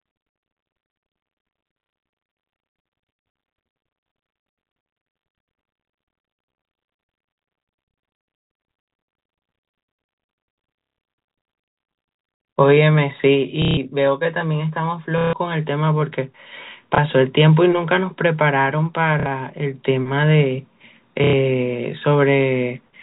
Óyeme, sí, y veo que también estamos flojos con el tema porque pasó el tiempo y nunca nos prepararon para el tema de eh, sobre